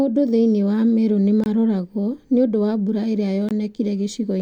Maũndũ thĩinĩ wa Meru nĩ mararorwo nĩ ũndũ wa mbura iria yonekire gĩcigo-inĩ